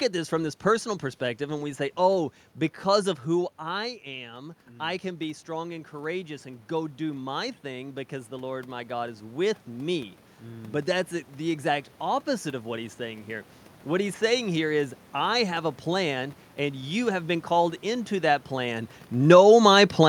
at this from this personal perspective and we say oh because of who i am mm. i can be strong and courageous and go do my thing because the lord my god is with me mm. but that's the exact opposite of what he's saying here what he's saying here is, I have a plan, and you have been called into that plan. Know my plan,